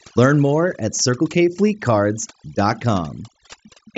Learn more at circlekfleetcards.com.